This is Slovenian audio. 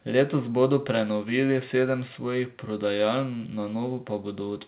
Letos bodo prenovili sedem svojih prodajaln, na novo pa bodo